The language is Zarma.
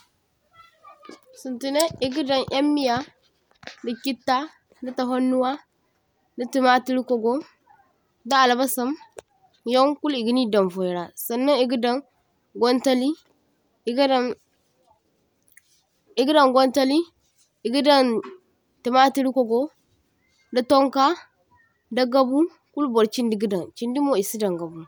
toh Sin tinai iga dan yaŋ miya da chitta da tafar nuwa da timatir kwako da albasaŋ yaŋ kulu igini dan foi ra, saŋna igi dan gwaŋtali igadan igadaŋ gwaŋtali igidaŋ timatir kwago da taŋkwa da gabu kulu bar chindi ga daŋ chindi mo isi dan gabu,